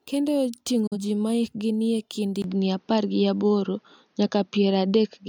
Kendo oting’o ji ma hikgi ni e kind higni apar gi aboro nyaka piero adek